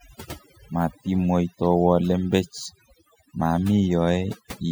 matimwaitowo lembech maami yoe